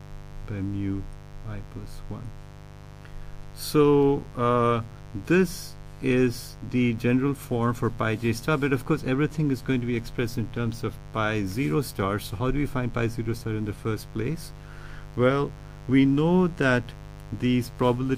by mu i plus 1. So uh, this is the general form for pi j star, but of course everything is going to be expressed in terms of pi 0 star. So how do we find pi 0 star in the first place? Well, we know that these probabilities